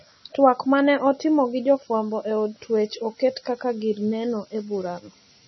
Twak ma ne otimo gi jofwambo e od twech oket kaka gir neno e burano.